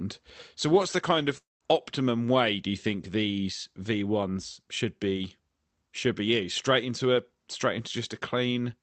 So, what's the kind of optimum way do you think these V1s should be should be used? Straight into a straight into just a clean